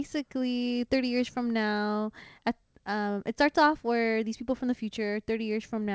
basically, 30 years from now, at um, it starts off where these people from the future, 30 years from